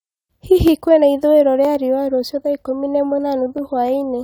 hĩhĩ kwĩnaĩthũĩro rĩa rĩũa rũcĩũ thaaiĩkũmĩ naĩmwe na nũthũ hwaĩnĩ